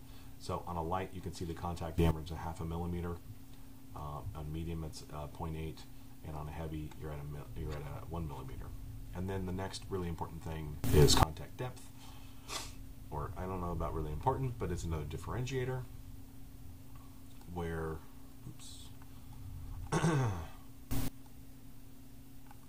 So on a light, you can see the contact diameter is a half a millimeter. Uh, on medium, it's uh, 0.8 and on a heavy you're at a you're at a one millimeter. And then the next really important thing is contact depth, or I don't know about really important, but it's another differentiator where, oops, move